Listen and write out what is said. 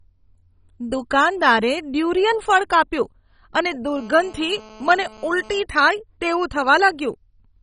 દુકાનદારે durian ફળ કાપ્યું અને દુર્ગંધથી મને ઊલટી થાય તેવું થવા લાગ્યું.